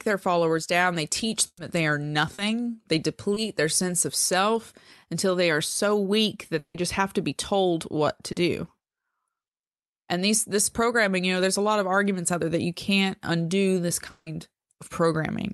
their followers down, they teach them that they are nothing, they deplete their sense of self until they are so weak that just have to be told what to do. And these this programming, you know, there's a lot of arguments out there that you can't undo this kind of programming